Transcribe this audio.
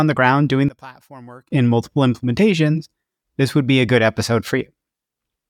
the ground doing the platform work in multiple implementations, this would be a good episode for you.